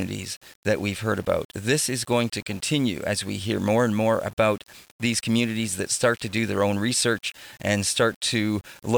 communities that we've heard about. This is going to continue as we hear more and more about these communities that start to do their own research and start to look